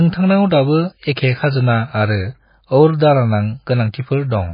नोंथांनाव दाबो एखे खाजोना आरो और दारानां गोनांथिफोर दं।